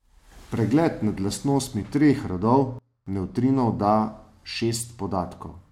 Pregled nad lastnostmi treh rodov nevtrinov da šest podatkov.